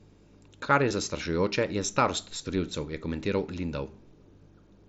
Kar je zastrašujoče, je starost storilcev, je komentiral Lindav.